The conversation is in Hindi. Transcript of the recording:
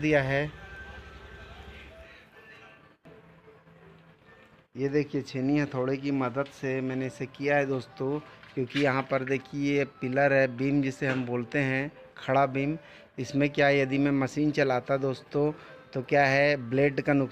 दिया है ये देखिए छेनी थोड़े की मदद से मैंने इसे किया है दोस्तों क्योंकि यहाँ पर देखिए ये पिलर है बीम जिसे हम बोलते हैं खड़ा बीम इसमें क्या यदि मैं मशीन चलाता दोस्तों तो क्या है ब्लेड का